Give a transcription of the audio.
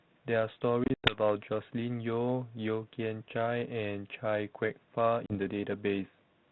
There Are stories about Joscelin Yeo Yeo Kian Chai and Chia Kwek Fah in The Database